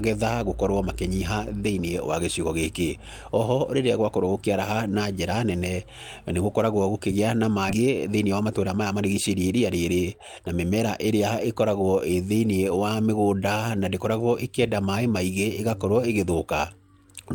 magetha gũkorwo makĩnyiha thĩiniĩ wa gĩcigo gĩkĩ. Oho, rĩrĩa gũakorwo gũkĩaraha na njĩra nene, nĩ gũkoragwo gũkĩgĩa na maaĩ maingĩ thĩiniĩ wa matũra maya marigicĩirie iria rĩrĩ. Na mĩmera ĩrĩa ĩkoragwo ĩ thĩiniĩ wa mĩgũnda na ndĩkoragwo ĩkĩenda maaĩ maingĩ ĩgakorwo ĩgĩthũka.